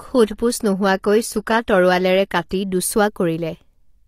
সোধপোছ নোহোৱাকৈ চোকা তৰোৱালেৰে কাটি দুছোৱা কৰিলে